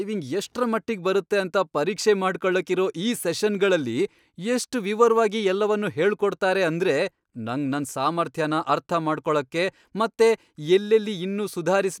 driving ಎಷ್ಟ್ರಮಟ್ಟಿಗ್ ಬರತ್ತೆ ಅಂತ ಪರೀಕ್ಷೆ ಮಾಡ್ಕೊಳಕ್ಕಿರೋ ಈ ಸೆಷನ್ಗಳಲ್ಲಿ ಎಷ್ಟ್ ವಿವರ್ವಾಗಿ ಎಲ್ಲವನೂ ಹೇಳ್ಕೊಡ್ತಾರೆ ಅಂದ್ರೆ ನಂಗ್ ನನ್ ಸಾಮರ್ಥ್ಯನ ಅರ್ಥ ಮಾಡ್ಕೊಳಕ್ಕೆ ಮತ್ತೆ ಎಲ್ಲೆಲ್ಲಿ ಇನ್ನೂ ಸುಧಾರಿಸ್ಬೇಕು